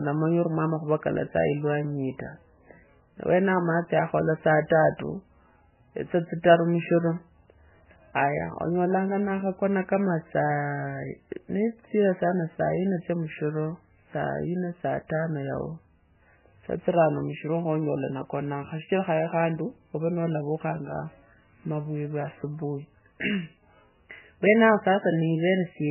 lamanya mwa makhuva kalatsaa itwanyi yiita, wenao omanye tya khola saa tatu etsaa tsitaru mushino, haya onyolanga nakhakana kama saa saa nitsitsire sana saa yine tsya mushiro, saa yine saa tano yaa saa trano mushiro khonyola nakoona shichira kahye kandi ovee no laavakhangaa mavwevwa asubui wenao sasa nwere